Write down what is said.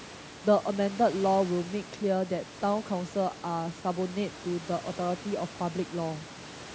the amended law will make clear that Town Council are to the authority of public law